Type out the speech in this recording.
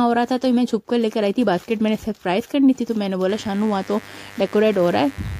हो रहा था तो मैं छुप कर लेकर आई थी बास्केट मैंने सरप्राइज़ करनी थी तो मैंने बोला शानू वहाँ तो डेकोरेट हो रहा है